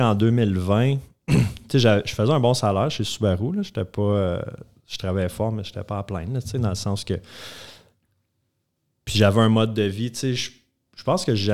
en 2020, tu sais, je faisais un bon salaire chez Subaru, là. J'étais pas... Euh, je travaillais fort, mais j'étais pas à pleine, tu sais, dans le sens que... Puis j'avais un mode de vie, tu sais, je, pense que j'ai